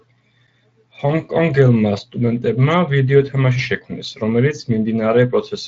ჰონგ-კონგელმა სტუდენტებმა ვიდეოთამაში შექმნეს, რომელიც მიმდინარე პროცესებს